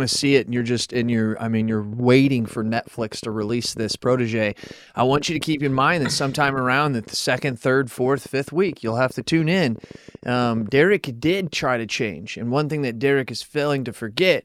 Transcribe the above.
to see it and you're just in your i mean you're waiting for netflix to release this protege i want you to keep in mind that sometime around the second third fourth fifth week you'll have to tune in um, derek did try to change and one thing that derek is failing to forget